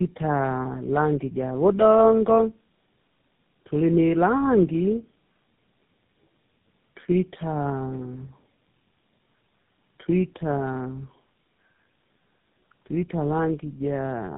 twita rangi jawudongo, tulinirangi! twita, twita, twita rangi jaa!